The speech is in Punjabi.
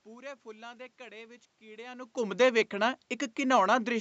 ਪੂਰੇ ਫੁੱਲਾਂ ਦੇ ਘੜੇ ਵਿੱਚ ਕੀੜਿਆਂ ਨੂੰ ਘੁੰਮਦੇ ਵੇਖਣਾ ਇੱਕ ਘਿਣਾਉਣਾ ਦ੍ਰਿਸ਼